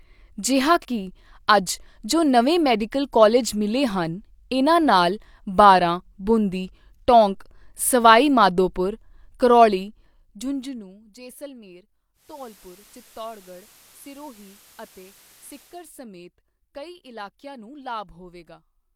ਜਿਹਾ ਕਿ ਅੱਜ ਜੋ ਨਵੇਂ ਮੈਡੀਕਲ ਕਾਲਜ ਮਿਲੇ ਹਨ, ਇਨ੍ਹਾਂ ਨਾਲ ਬਾਰਾਂ, ਬੂੰਦੀ, ਟੌਂਕ, ਸਵਾਈ ਮਾਧੋਪੁਰ, ਕਰੌਲੀ, ਝੁੰਝਨੂ, ਜੈਸਲਮੇਰ, ਧੌਲਪੁਰ, ਚਿਤੌੜਗੜ੍ਹ, ਸਿਰੋਹੀ ਅਤੇ ਸੀਕਰ ਸਮੇਤ ਕਈ ਇਲਾਕਿਆਂ ਨੂੰ ਲਾਭ ਹੋਵੇਗਾ।